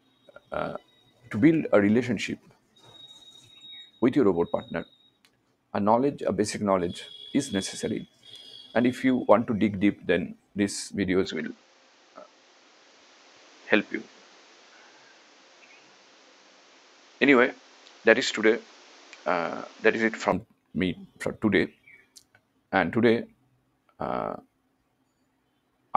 uh, to build a relationship with your robot partner, a knowledge, a basic knowledge is necessary. And if you want to dig deep, then these videos will uh, help you. Anyway, that is today. Uh, that is it from me for today. And today, uh,